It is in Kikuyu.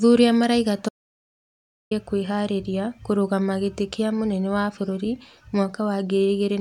Athuthuria maroiga kwĩharĩrĩria kũrũgama gĩtĩ kĩa mũnene wa bũrũri mwaka ea ngiri igĩrĩ